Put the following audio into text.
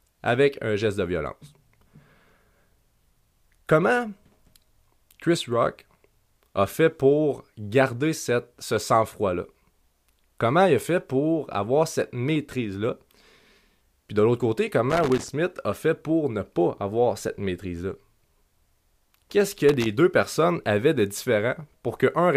avec un geste de violence. Comment Chris Rock a fait pour garder cette, ce sang-froid-là? Comment il a fait pour avoir cette maîtrise-là? Puis de l'autre côté, comment Will Smith a fait pour ne pas avoir cette maîtrise-là? Qu'est-ce que les deux personnes avaient de différent pour que un